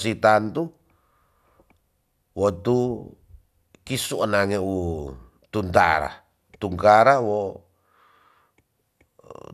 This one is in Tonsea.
bersih tantu wotu kisu enange u tuntara tungara wo